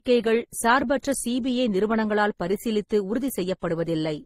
அறிக்கைகள் சார்பற்ற சிபிஏ நிறுவனங்களால் பரிசீலித்து உறுதிசெய்யப்படுவதில்லை.